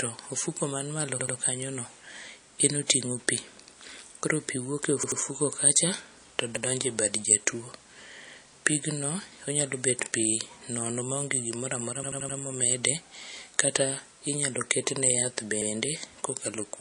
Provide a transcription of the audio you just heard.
to mfuko man malo kanyo no gino otingo pii koro pii wuok e ofuko kacha to donjo e bad jatuo. Pigno nyalo bet pii nono maonge gimoro amora momede kata inyalo ketne yath bend ekokalo